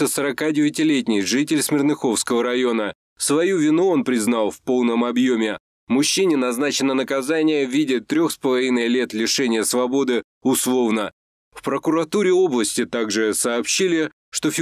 49-летний житель Смирныховского района. Свою вину он признал в полном объеме. Мужчине назначено наказание в виде трех с половиной лет лишения свободы условно. В прокуратуре области также сообщили, что